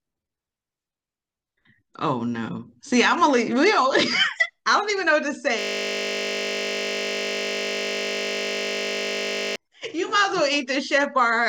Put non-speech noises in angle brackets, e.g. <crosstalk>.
Oh no. See, I'm gonna leave. We don't, <laughs> I don't even know what to say. You might as well eat the Chef Bar